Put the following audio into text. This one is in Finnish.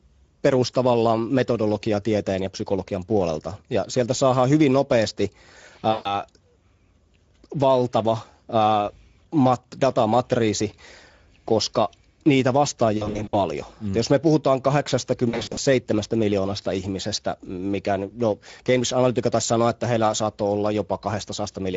perustavallaan metodologia tieteen ja psykologian puolelta. Ja sieltä saadaan hyvin nopeasti ää, valtava ää, mat, datamatriisi, koska – niitä vastaajia on niin paljon. Mm. Jos me puhutaan 87 miljoonasta ihmisestä, mikä no Cambridge Analytica taisi sanoa, että heillä saattoi olla jopa 200